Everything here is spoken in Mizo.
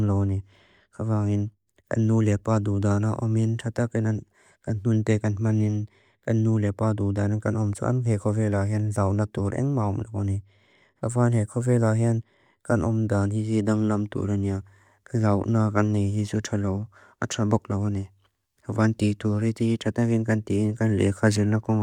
lo ni. Kavan he kovela hen kan om dan hi zidang lam thura ni apa thlau na kan ne hi tsu tsa lo atra bok lo ni. Kavan ti thura hi ti tsa tangin kan tingin kan lekha zil na konga